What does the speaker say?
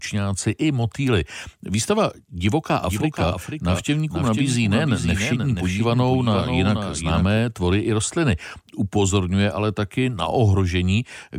tučňáci i motýly. Výstava Divoká Afrika návštěvníkům nabízí nejen nevšední podívanou na jinak známé tvory i rostliny. Upozorňuje ale taky na ohrožení,